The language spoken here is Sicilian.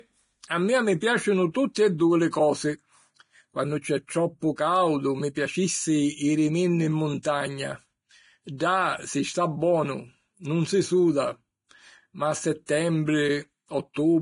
A mia mi piàcinu tutti e dui li cosi. Quannu c'è troppu càudu, mi piacissi jiriminni 'n muntagna; ddà si sta bonu, nun si suda. Ma a settembri, ottubri